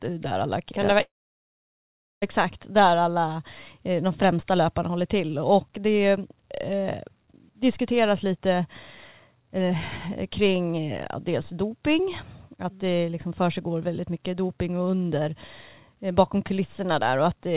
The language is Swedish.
där alla? Kan det vara exakt, där alla eh, de främsta löparna håller till. Och det eh, diskuteras lite eh, kring ja, dels doping, att det liksom försiggår väldigt mycket doping och under eh, bakom kulisserna där och att det